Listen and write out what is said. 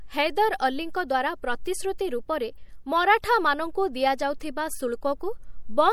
ହୈଦର ଅଲ୍ଲୀଙ୍କ ଦ୍ୱାରା ପ୍ରତିଶୃତି ରୂପରେ ମରାଠାମାନଙ୍କୁ ଦିଆଯାଉଥିବା ଶୁଳ୍କକୁ